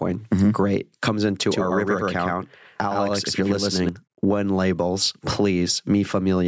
Mm-hmm. Great. Comes into our River account. Alex, if you're listening, when labels, please, me familia